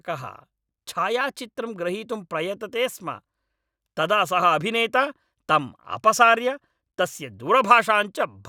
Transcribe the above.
छायाचित्रं ग्रहीतुं प्रयतते स्म तदा सः अभिनेता तम् अपसार्य, तस्य दूरभाषाञ्च